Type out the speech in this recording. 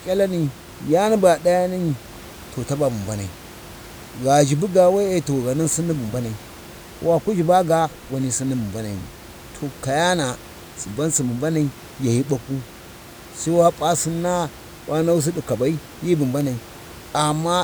Ca’C’alani, yani bu a t’yani’i, to taba bu mbanai, gha ʒhibi ga we'e, to ghi ghanan Sinnin bu mbanai, waku ʒhiba ga, to wani Sinni bu mbanai, waku ʒhiba ga, to wani Sinni bu mbanayu, to kayana Suban Subu mbanai yani ɓaku, Sai wa P’a Sinna wa nahusi ɗi kabai, hyi bu